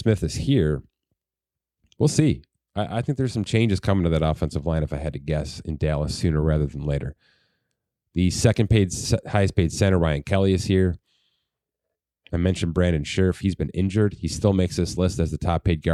Smith is here. We'll see. I, I think there's some changes coming to that offensive line, if I had to guess, in Dallas sooner rather than later. The second paid, highest paid center, Ryan Kelly, is here. I mentioned Brandon Scherf. He's been injured. He still makes this list as the top paid guard